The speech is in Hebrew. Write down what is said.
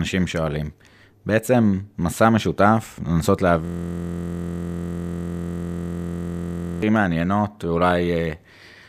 אנשים שואלים. בעצם מסע משותף לנסות להבין מעניינות, ואולי אה,